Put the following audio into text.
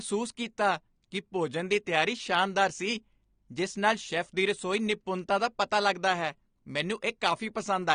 ਮਹਿਸੂਸ ਕੀਤਾ ਕਿ ਭੋਜਨ ਦੀ ਤਿਆਰੀ ਸ਼ਾਨਦਾਰ ਸੀ, ਜਿਸ ਨਾਲ ਸ਼ੈੱਫ ਦੀ ਰਸੋਈ ਨਿਪੁੰਨਤਾ ਦਾ ਪਤਾ ਲੱਗਦਾ ਹੈ। ਮੈਨੂੰ ਇਹ ਕਾਫ਼ੀ ਪਸੰਦ